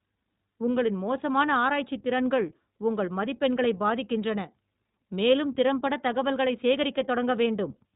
உங்களின் மோசமான ஆராய்ச்சித் திறன்கள் உங்கள் மதிப்பெண்களைப் பாதிக்கின்றன, மேலும் திறம்பட தகவல்களை சேகரிக்கத் தொடங்க வேண்டும்.